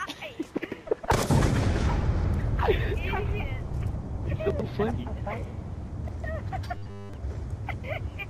It's so funny.